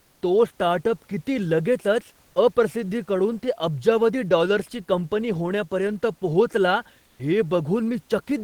तो स्टार्टअप किती लगेचच, अप्रसिद्धीकडून ते अब्जावधी डॉलर्सची कंपनी होण्यापर्यंत पोहोचला हे बघून मी चकित